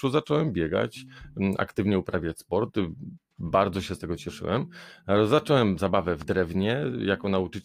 zacząłem biegać, yy, aktywnie uprawiać sport, yy, bardzo się z tego cieszyłem. Zacząłem zabawę w drewnie. Jako nauczyciel